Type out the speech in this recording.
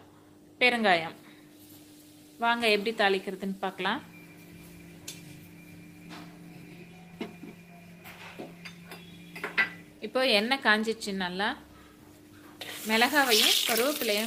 பெருங்காயம் வாங்க எப்படி தாளிக்கிறதுன்னு பார்க்கலாம் இப்போ எண்ணெய் காஞ்சிச்சு நல்லா மிளகாவையும் கருவேப்பிலையும்